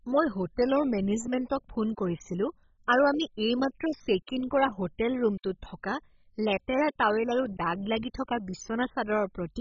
মই হোটেলৰ মেনেজমেণ্টক ফোন কৰিছিলো আৰু আমি এইমাত্ৰ চেক ইন কৰা হোটেল ৰুমটোত থকা লেতেৰা টাৱেল আৰু দাগ লাগি থকা বিচনা চাদৰৰ প্ৰতি